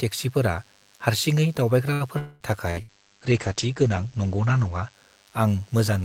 टेक्सिफोरा हारसिङै दावबायग्राफोरनि थाखाय रैखाथि गोनां नंगौ ना नङा, आं मोजाङै